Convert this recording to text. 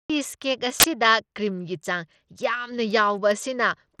cheesecake ꯑꯁꯤꯗ ꯀ꯭ꯔꯤꯝꯒꯤ ꯆꯥꯡ ꯌꯥꯝꯅ ꯌꯥꯎꯕ ꯑꯁꯤꯅ